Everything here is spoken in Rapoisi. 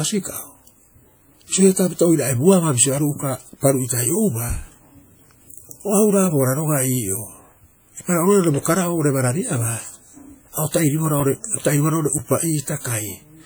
pasika'o, bisio heetaapita oira ebuabaa bisio aru uka paru'itai oubaa, o a huraabohara rogaa ii'oo. Eipaareha oru oira oo'ore bo kara'oo oo'ore barariabaa, a o tairibohara oo'ore a o ta'iribohara oo'ore upa'iita kai